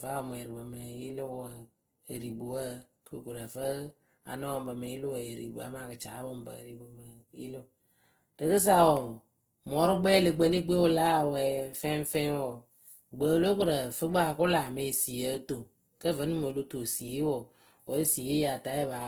ǝfɨ apɔŋmwɛɛrɨpǝ mɨ yɩlɩʊ wǝǝ. eri kpɨ wǝǝ ko o koru ǝfɨ anɔpɔŋpǝ mɨ yɩlɩʊ erikpɨ amaa akɩcaapɔŋpǝ eri kpɨ mɨɨ yɩlɩʊ. Rɨkɨsa wɔɔ, mɔɔrʊkpɛɛlɩkpǝ le gbɨwe wɨ láa wɛɛ fɛŋfɛŋ wɔɔ, gbɨ o lóo koru ǝfɨ kpɨ a kʊlaa me esiyǝ o toŋ. Kǝ́ vǝ́nɨŋ mɨŋ o lo toŋ esiye wɔɔ, wǝ́ esiye ya ta yɨ paa